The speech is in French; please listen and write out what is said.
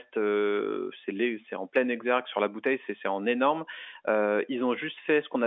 euh, c'est en plein exergue sur la bouteille, c'est en énorme. ils ont juste fait ce qu'on